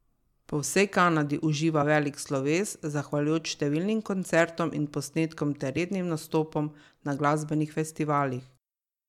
Po vsej Kanadi uživa velik sloves, zahvaljujoč številnim koncertom in posnetkom ter rednim nastopom na glasbenih festivalih.